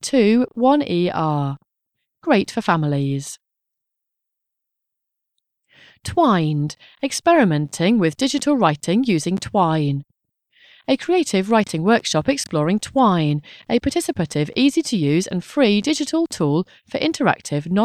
1ER. Great for families. Twined, experimenting with digital writing using Twine. A creative writing workshop exploring Twine, a participative, easy to use, and free digital tool for interactive